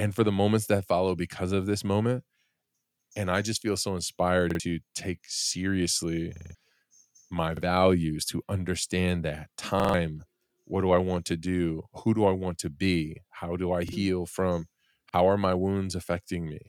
and for the moments that follow because of this moment and i just feel so inspired to take seriously my values to understand that time what do i want to do who do i want to be how do i mm-hmm. heal from how are my wounds affecting me